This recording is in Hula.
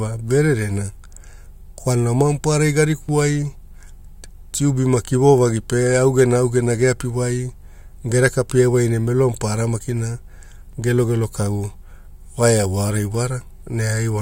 wa vererena kalana oma mapararai gariku wai, tiubi maki vovagi pe augena geapi wai gerakapia wai ne Melo mapararara gelogelo kau voau aonai wara ne ai